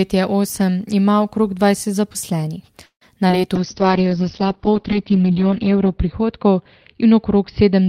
Osem ima okrog dvajset zaposlenih, na leto ustvarijo za slab poltretji milijon evrov prihodkov in okrog sedemdeset